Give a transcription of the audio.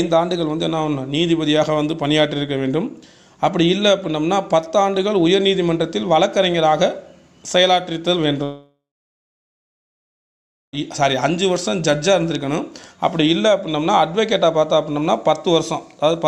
ஐந்தாண்டுகள் வந்து என்ன ஒன்று நீதிபதியாக வந்து பணியாற்றியிருக்க வேண்டும் அப்படி இல்லை அப்படின்னம்னா பத்தாண்டுகள் உயர்நீதிமன்றத்தில் வழக்கறிஞராக செயலாற்றித்தல் வேண்டும் சாரி அஞ்சு வருஷம் ஜட்ஜாக இருந்திருக்கணும் அப்படி இல்லை அப்படின்னம்னா அட்வொகேட்டாக பார்த்தா அப்படின்னம்னா பத்து வருஷம் அதாவது